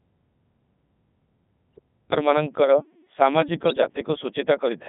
ବ୍ୟାଙ୍କରମାନଙ୍କର ସାମାଜିକ ଜାତିକୁ ସୂଚୀତ କରିଥାଏ